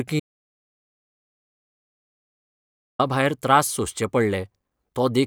टर्किंत भायर त्रास सोंसचे पडले तो